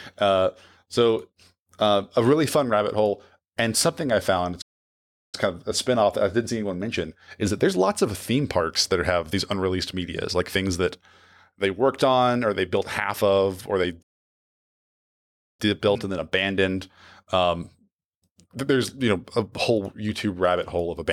Uh, so uh, a really fun rabbit hole. And something I found, it's kind of a spinoff that I didn't see anyone mention, is that there's lots of theme parks that have these unreleased medias, like things that they worked on or they built half of or they did, built and then abandoned. Um, there's you know a whole YouTube rabbit hole of